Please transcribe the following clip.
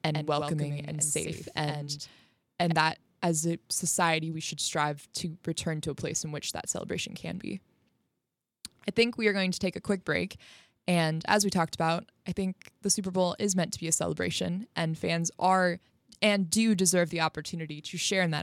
and welcoming and safe and and that as a society, we should strive to return to a place in which that celebration can be. I think we are going to take a quick break. And as we talked about, I think the Super Bowl is meant to be a celebration, and fans are and do deserve the opportunity to share in that